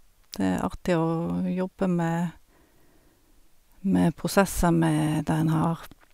Det er artig å jobbe med med prosesser med der en har